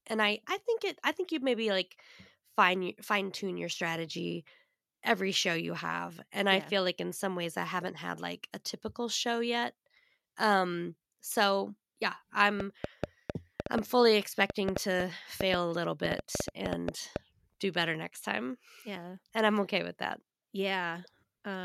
and i i think it i think you maybe like fine fine tune your strategy every show you have and yeah. i feel like in some ways i haven't had like a typical show yet um so yeah i'm I'm fully expecting to fail a little bit and do better next time. Yeah. And I'm okay with that. Yeah.